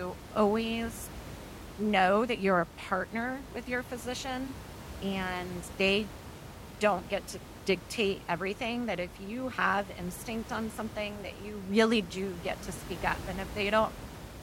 always know that you're a partner with your physician and they don't get to dictate everything. That if you have instinct on something, that you really do get to speak up. And if they don't